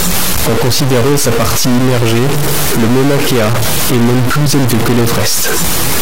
En considérant sa partie immergée, le Mauna Kea est même plus élevé que l'Everest.